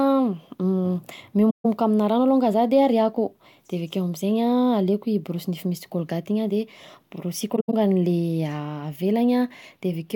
an, mihomokomoka aminà rano alonga za de ariako, de avekeo am'zegny an aleko i borosonify misy kôlgaty iny an de borosiko alongany le avelany de avekeo